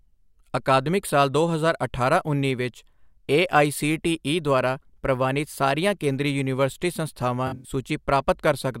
ਅਕਾਦਮਿਕ ਸਾਲ ਦੋ ਹਜ਼ਾਰ ਅਠਾਰਾਂ ਉੱਨੀ ਵਿੱਚ A I C T E ਦੁਆਰਾ ਪ੍ਰਵਾਨਿਤ ਸਾਰੀਆਂ ਕੇਂਦਰੀ ਯੂਨੀਵਰਸਿਟੀ ਸੰਸਥਾਵਾਂ ਦੀ ਸੂਚੀ ਪ੍ਰਾਪਤ ਕਰ ਸਕਦੇ